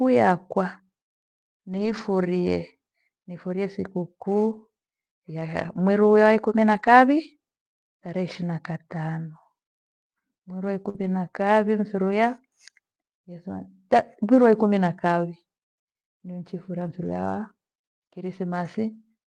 yakwa niifurie, nifurie sikukuu yagha mweri wa ikumi na kavi tarehe ishini na katano mweri wa ikumi na kawi mfuruya mfiri wa ikumi na kavi. Nchifura mfiri wa krisimasi